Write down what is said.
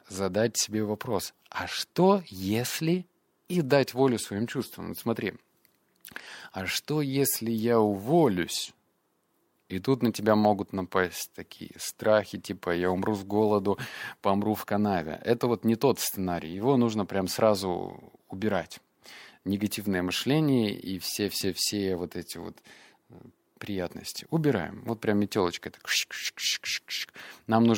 задать себе вопрос, а что если и дать волю своим чувствам. Вот смотри, а что, если я уволюсь? И тут на тебя могут напасть такие страхи, типа я умру с голоду, помру в канаве. Это вот не тот сценарий. Его нужно прям сразу убирать. Негативное мышление и все-все-все вот эти вот приятности. Убираем. Вот прям метелочкой. Так. Нам нужно